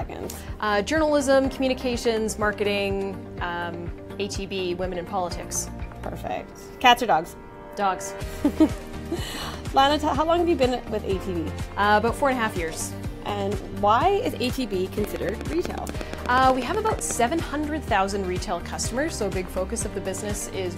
seconds. Uh, journalism, communications, marketing, um, ATB, women in politics. Perfect. Cats or dogs? Dogs. Lana, how long have you been with ATB? Uh, about four and a half years. And why is ATB considered retail? Uh, we have about 700,000 retail customers, so a big focus of the business is